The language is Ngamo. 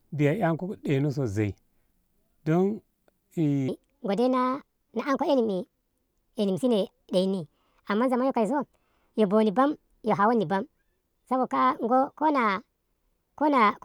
biya anko deino zei don ngoi dei na anko eni eninsa ne ɗeyinni amma zaman so kaiso yoh boni bam yoh hawonni bam sabok ka a ngo ko kona